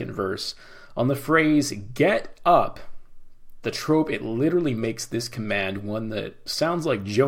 verse on the phrase, get up. The trope, it literally makes this command one that sounds like Jonah's